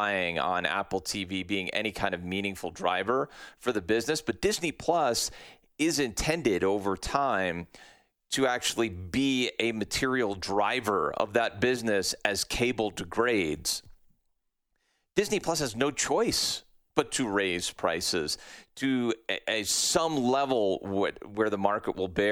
on Apple TV being any kind of meaningful driver for the business. But Disney Plus is intended over time to actually be a material driver of that business as cable degrades. Disney Plus has no choice but to raise prices to a, a some level what, where the market will bear